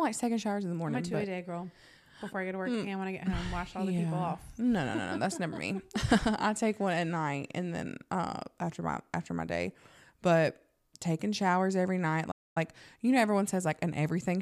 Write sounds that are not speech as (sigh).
likes taking showers in the morning. I'm a two a day girl before I get to work mm. and when I get home, wash all the people off. No, no, no, no. That's never me. (laughs) (laughs) I take one at night and then uh, after my after my day, but taking showers every night. Like you know, everyone says like an everything